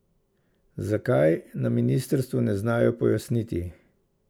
Zakaj, na ministrstvu ne znajo pojasniti.